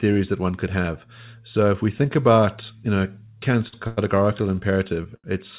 theories that one could have. So if we think about, you know, Kant's categorical imperative, it's